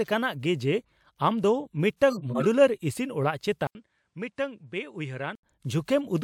ᱞᱮᱠᱟᱱᱟᱜ ᱜᱮ ᱡᱮ ᱟᱢ ᱫᱚ ᱢᱤᱫᱴᱟᱝ ᱢᱚᱰᱤᱭᱩᱞᱟᱨ ᱤᱥᱤᱱ ᱚᱲᱟᱜ ᱪᱮᱛᱟᱱ ᱢᱤᱫᱴᱟᱝ ᱵᱮᱼᱩᱭᱦᱟᱹᱨᱟᱱ ᱡᱷᱩᱸᱠᱮᱢ ᱩᱫᱩᱜ